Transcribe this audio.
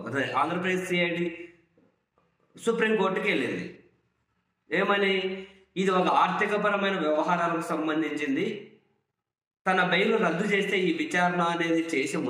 Andhra Pradesh CID సుప్రీంకోర్టుకి వెళ్ళింది ఏమని ఇది ఒక ఆర్థికపరమైన వ్యవహారాలకు సంబంధించింది తన బెయిల్ రద్దు చేస్తే ఈ విచారణ అనేది చేసి